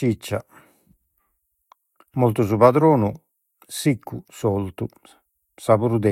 Baciccia. Mortu su padronu, siccu s'ortu, sa